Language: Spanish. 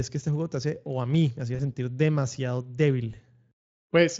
es que este juego te hace, o a mí, me hacía sentir demasiado débil. Pues